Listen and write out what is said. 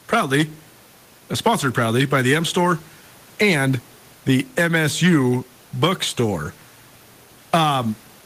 proudly, uh, sponsored proudly by the M Store and the MSU bookstore. Um,